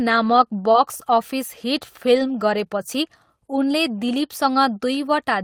नामक box office hit film गरेपछि उनले दिलिपसँग दुईवटा